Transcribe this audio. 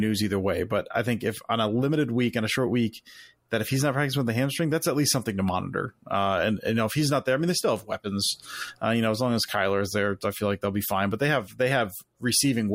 news either way, but I think if on a limited week, on a short week, that if he's not practicing with the hamstring, that's at least something to monitor. Uh, and, and you know, if he's not there, I mean, they still have weapons. Uh, you know, as long as Kyler is there, I feel like they'll be fine. But they have they have receiving